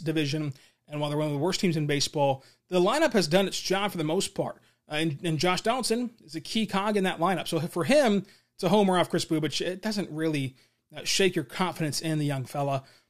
division and while they're one of the worst teams in baseball, the lineup has done its job for the most part. Uh, and, and, Josh Donaldson is a key cog in that lineup. So for him, it's a homer off Kris Bubic. It doesn't really uh, shake your confidence in the young fella.